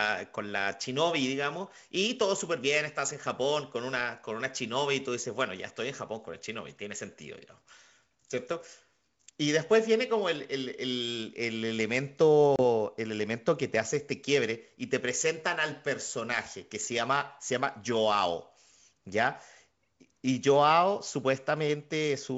la, con la Shinobi, digamos, y todo súper bien, estás en Japón con una, con una Shinobi y tú dices, bueno, ya estoy en Japón con el Shinobi, tiene sentido, digamos, ¿cierto? Y después viene como el, el, el, el elemento, el elemento que te hace este quiebre y te presentan al personaje que se llama, se llama Joao. ¿Ya? Y Joao supuestamente es